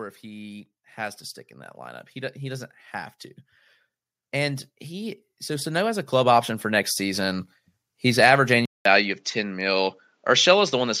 if he has to stick in that lineup. He do, he doesn't have to, and he so Sano has a club option for next season. He's average annual value of ten mil. Urshela is the one that's